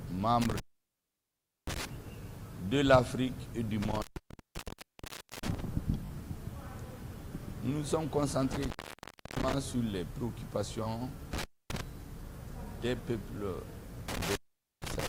membres de l'Afrique et du Nous nous sommes concentrés sur les préoccupations des peuples